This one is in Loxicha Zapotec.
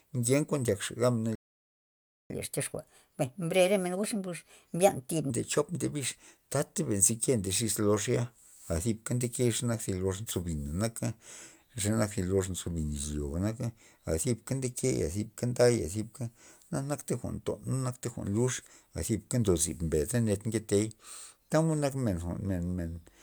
Ken kuan ndyakxa gabmen lexa tyoxkua mbay bre re men gox mblux mbyan thib nde chob nde bix tata ben nzikye xis loxa a zipta ndekey ze nak zi lox jwa'n nzo bina naka xenak thi lox nzo bin izyoba naka asipka ndekey asipka nday asipka na nakta jwa'n nton nakta jwa'n lux asipka ndob zib mbed ned nketey tamod nak jwa'n men- men.